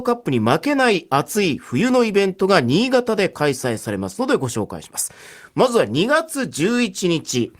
カップに負けない熱い冬のイベントが新潟で開催されますのでご紹介します。まずは2月11日、